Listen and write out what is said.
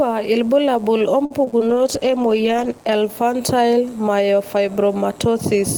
ilbulabul opukunoto emoyian eInfantile myofibromatosis?